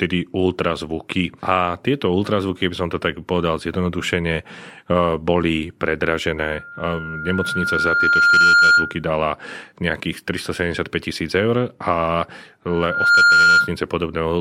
4 ultrazvuky. A tieto ultrazvuky, by som to tak povedal zjednodušene, E, boli predražené. E, nemocnica za tieto 4 ultrazvuky dala nejakých 375 tisíc eur, ale ostatné nemocnice podobné